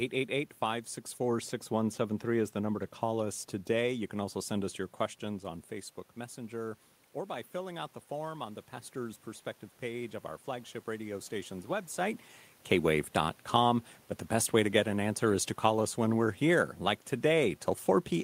888 564 6173 is the number to call us today. You can also send us your questions on Facebook Messenger or by filling out the form on the Pastor's Perspective page of our flagship radio station's website, kwave.com. But the best way to get an answer is to call us when we're here, like today, till 4